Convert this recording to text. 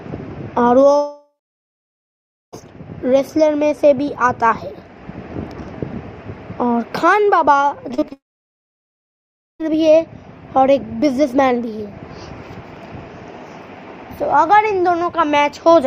और वो richest wrestler में से भी आता है और खान बाबा जो भी है और एक बिजनेसमैन भी है तो अगर इन दोनों का मैच हो